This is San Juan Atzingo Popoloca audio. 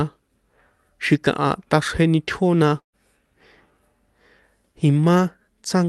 xi̱kaha taxrje nitjó na imá tsjánka